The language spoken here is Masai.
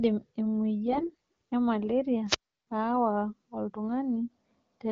emoyian e maleria aawa oltungani